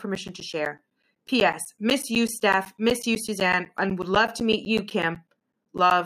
permission to share. P.S. Miss you, Steph. Miss you, Suzanne. And would love to meet you, Kim. Love,